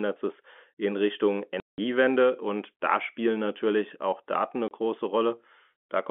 Stromnetzes in Richtung Energiewende. Und da spielen natürlich auch Daten eine große Rolle. Da